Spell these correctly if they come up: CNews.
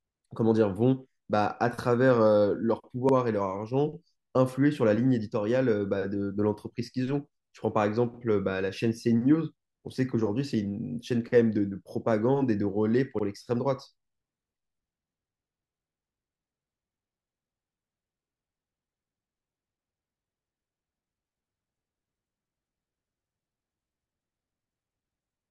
comment dire, vont, bah, à travers euh, leur pouvoir et leur argent, influer sur la ligne éditoriale euh, bah, de, de l'entreprise qu'ils ont. Je prends par exemple euh, bah, la chaîne CNews. On sait qu'aujourd'hui, c'est une chaîne quand même de, de propagande et de relais pour l'extrême droite.